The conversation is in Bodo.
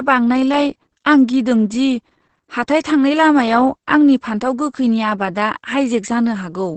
बांनायलाय, आं गिदों दि हाथाइ थांनाय लामायाव आंनि फानथाव गोखैनि आबादा हाइजेक जानो हागौ।